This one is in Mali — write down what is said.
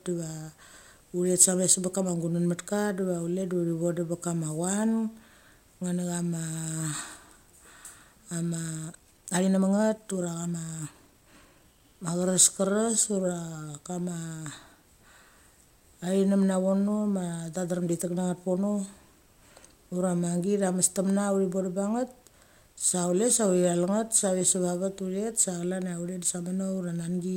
diva uthet sav se mek kama gungngmet ka diva chule du thi vondam perkama uan nenechama ama athinimetnget, ura chama cheres keres, ura kama a thinem navono, tha drem thi tek nanet pono ura ma git amestamna uthi bondam betha nget, sa chule uthithal nget save seva vet de uthet sa chlan ia uthet samano ura nangi chi